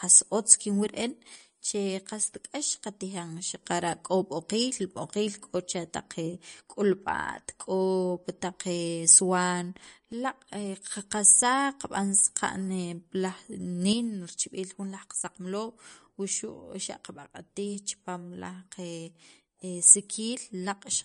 qas otz kinwil re'en, che qast k'ax qatijan xaqara' k'o b'oqiil, li b'oqiil k'o cha taq k'ulb'a't, k'o pi taq suwan laaq' qaqasaj kab'an saqa'n pi laj niin richib'iil jun laj qasaqmaloob' wuxu' o xa' kab'alk'atij chipaam laj qasikiil laqq'